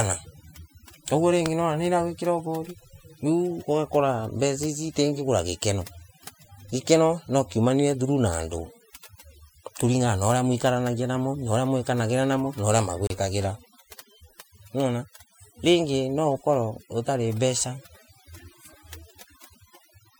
igana koguo ringi niwona niiragwikira ivoru ngorori, riiu ugakora mbeca icii itingigura gikero, gikero nwakiumanire through na andu, kuringana na uria muikaranagia na andu uria muikanagira namo na uria maguikagira niwona, ringi noukorwo utari na mbeca